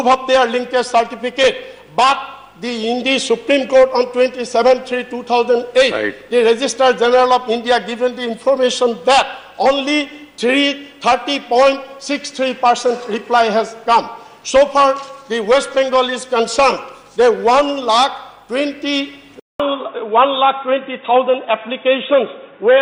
of their linkage certificate. But the Indian Supreme Court on 27-3-2008, right. the Registrar General of India given the information that only 30.63% reply has come. So far, the West Bengal is concerned. There 1 lakh 20 1, 1 lakh 20,000 applications were